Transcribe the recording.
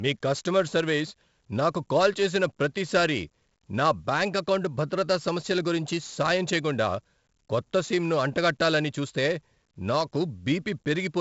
మీ customer service నాకు call చేసిన ప్రతిసారీ, నా బ్యాంక్ అకౌంటు భద్రతా సమస్యల గురించి సాయం చేయకుండా కొత్త సిమ్‌ను అంటగట్టాలని చూస్తే నాకు బిపి పెరిగిపోయేది.